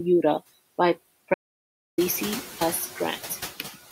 Utah by Ulysses S. Grant.